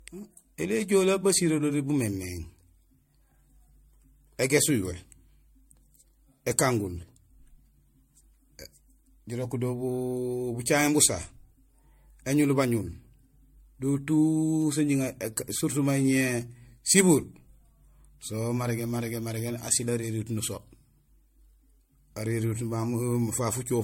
Ēli éjoola basiléroli bu mémééŋ: égéés uyuwé, ékangul, bucaŋéén busa, éñul bañul do tout sin jiŋa; surtout may sibuur so marégéén marégéén asiil arérihut nuso; arérihut fafu fucoho